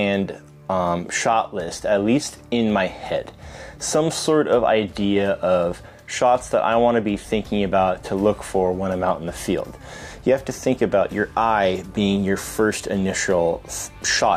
um, shot list, at least in my head. Some sort of idea of shots that I want to be thinking about to look for when I'm out in the field you have to think about your eye being your first initial shot